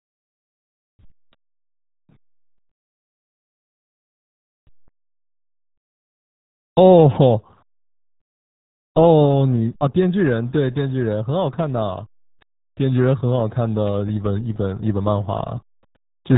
哦哦，你啊，电锯人》对，《电锯人》很好看的，电锯人》很好看的一本一本一本漫画啊，就